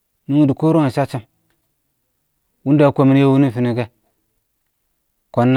nʊnghɪ dɪ kɔrəng tɔ səcchɪm, wɪn də ə kɔ mɪn nʊnghɪ ɪn fɪ ə kɛ, kɔɔn